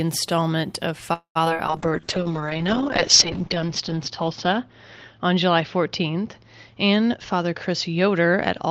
installment of Father Alberto Moreno at St. Dunstan's Tulsa on July 14th and Father Chris Yoder at All